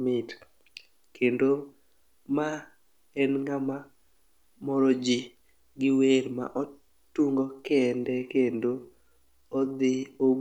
mamit kendo ma en ng'ama moro jii gi wer ma otungo kende kendo odhi